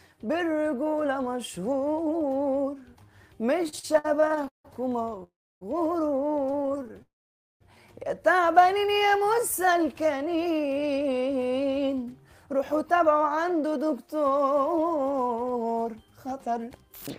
بالرجولة مشهور مش شبهكم مغرور يا تعبانين يا مسلكنين روحوا تابعوا عنده دكتور خطر